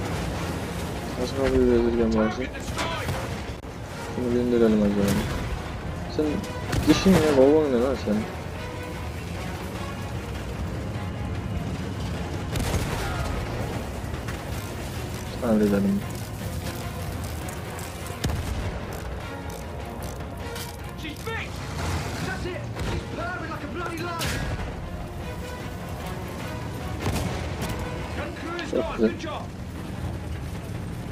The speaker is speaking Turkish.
Nasıl bir verirgen lazım? dönelim acaba. Sen dişin ya baban ne lan sen? Tamir edelim. Çok güzel.